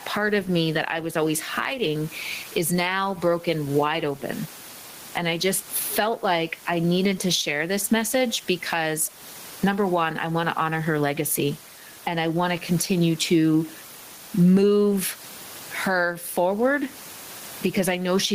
part of me that I was always hiding is now broken wide open. And I just felt like I needed to share this message because number one, I want to honor her legacy and I want to continue to move her forward because I know she's